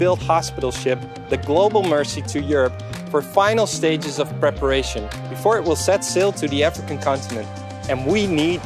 built hospital ship, the Global Mercy, to Europe for final stages of preparation before it will set sail to the African continent. And we need